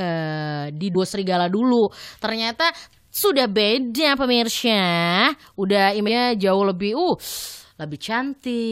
uh, di Duo Serigala dulu. Ternyata sudah beda pemirsa. Udah image-nya jauh lebih uh lebih cantik,